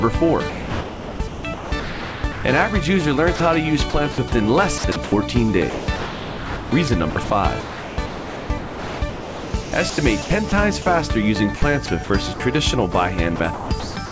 four. An average user learns how to use plants within less than 14 days. Reason number five. Estimate 10 times faster using PlanSwift versus traditional by-hand methods.